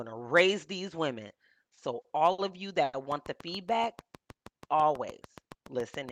to raise these women. So, all of you that want the feedback, always listen in.